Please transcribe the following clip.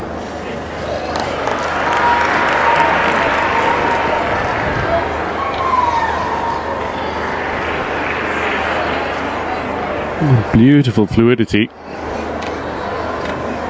Beautiful fluidity.